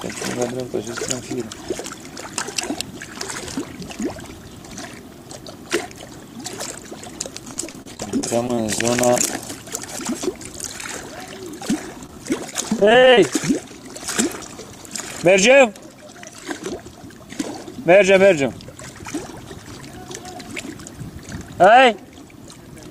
stânga, dreapta și stânga fire. Intrăm în zona Ei! Mergem? Mergem, mergem. Hai!